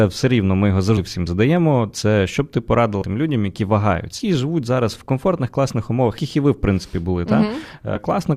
все рівно ми його завжди всім задаємо. Це щоб ти порадила тим людям, які вагаються, які живуть зараз в комфортних класних умовах, яких і ви, в принципі, були. Та? Е, Класна,